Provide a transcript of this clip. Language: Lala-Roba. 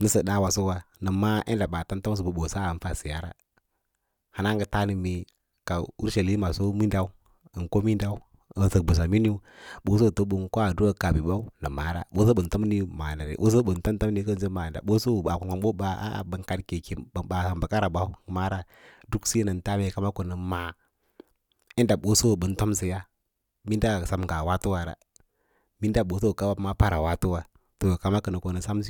Nəsə ɗa wa nəsəwa nə maꞌâ yaɗɗa ɓaafan tomsə ma bəɓoss yin faɗsiya ra, hana a tas nə mue ka ursaima so wa ka minɗau ən ko mindau ɓan sək mbəss miniu ɓosofo ɓən koa aɗduꞌa las biɓau nə maꞌâra, ɓoso ɓən tominiu mara, ɓoso bən tom ni kənsou mada boso ɓaa kwang kwang kəsoba bənkadke keu mada kemɓə ɓaa ɓəkara ɓau dak biyo nən ɓə ɓaa bəkara ɓau duk biyo nən tas mee kama konə ma’à yadda ɓoso ɓən tomsəya, minda sem ngas waatowara, minda ɓaso kawa para wafowa to kama ko nə sam